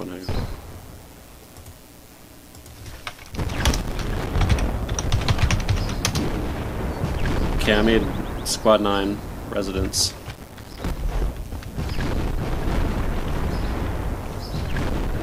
one here. Okay, I made Squad 9 residents.